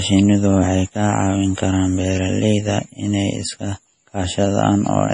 shinnida waxay ka caawin karaan beeralayda inay iska kaashadaan oo